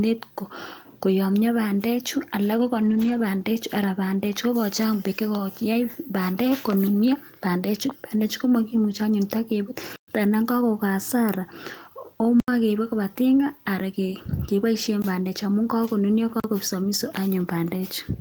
koyamio bandechu alak kokanunio bandechu, ara bandechu kokochang beek chekokiyai bandek konunio, bandechu komakimuchei anyun kotakepuut tara kokon hasara omokaipe koba tinga ara kepoishe bandechu amun kakonunio, kakoek samiso anyuun bandechu.